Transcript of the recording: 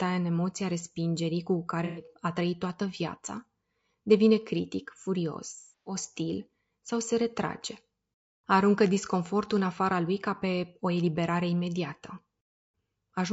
stai în emoția respingerii cu care a trăit toată viața, devine critic, furios, ostil sau se retrage. Aruncă disconfortul în afara lui ca pe o eliberare imediată. Ajunge